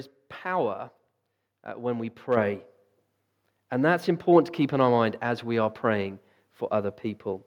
is power uh, when we pray. And that's important to keep in our mind as we are praying for other people.